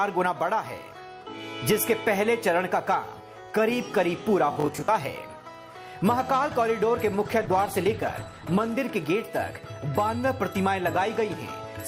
गुना बड़ा है जिसके पहले चरण का काम करीब करीब पूरा हो चुका है महाकाल कॉरिडोर के मुख्य द्वार से लेकर मंदिर के गेट तक बानवे प्रतिमाएं लगाई गई हैं